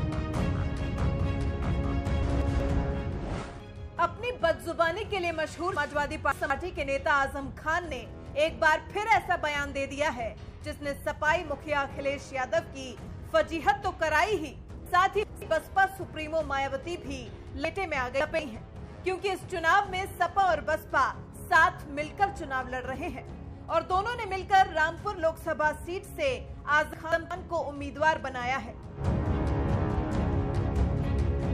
अपनी बदजुबानी के लिए मशहूर समाजवादी पार्टी के नेता आजम खान ने एक बार फिर ऐसा बयान दे दिया है जिसने सपाई मुखिया अखिलेश यादव की फजीहत तो कराई ही साथ ही बसपा सुप्रीमो मायावती भी लपेटे में आ गई हैं क्योंकि इस चुनाव में सपा और बसपा साथ मिलकर चुनाव लड़ रहे हैं और दोनों ने मिलकर रामपुर लोकसभा सीट से आजम खान को उम्मीदवार बनाया है